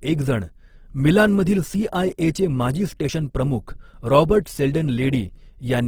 एकजण, मिलानमधील सीआयएचे माजी स्टेशन प्रमुख, रॉबर्ट सेल्डन लेडी, यांनी